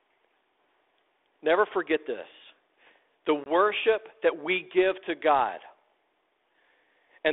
Never forget this the worship that we give to God and